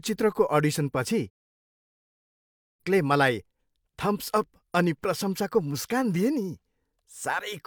चलचित्रको अडिसनपछि निर्देशकले मलाई थम्स अप अनि प्रशंसाको मुस्कान दिए नि। साह्रै